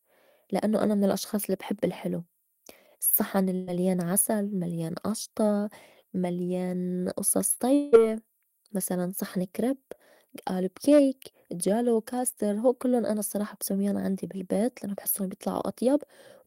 لأنوا أنا من الأشخاص الي بحب الحلو الصّحن المليان عسل، مليان أشطه، مليان أصص طيبة، مسلا صحن كريب، آلب cake، جالو، كستر، هول كلُّن أنا الصّراحة بسويُّن عندي بالبيت لأنوا بحسُّن بيطلعو أطيب